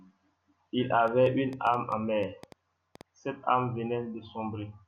Il avait une âme en mer, cette âme venait de sombrer.